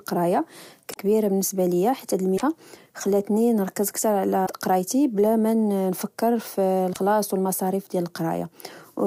القراية. كبيرة بالنسبة ليا، حيث المنحة خلاتني نركز على قرايتي بلا ما نفكر فالخلاص و المصاريف ديال القراية.